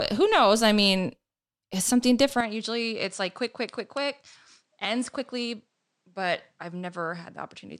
who knows? I mean, it's something different. Usually it's like quick, quick, quick, quick, ends quickly. But I've never had the opportunity